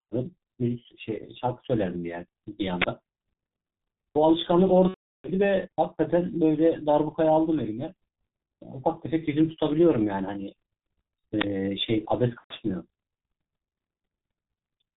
Müzik şey şarkı söylerdim bir yer bir yanda. Bu alışkanlık oradan geldi ve hakikaten böyle darbukayı aldım elime. Ufak tefek ritim tutabiliyorum yani hani e, şey abes kaçmıyor.